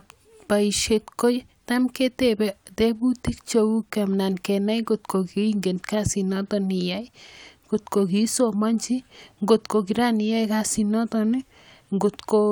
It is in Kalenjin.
ap poishet ko tam ketepe teputiik che u , kenai ngot ko kiingen kasinoton iyai i, ngotok ko kiisomanchi, ngot ko kiraniyae kasinotok i, ngot ko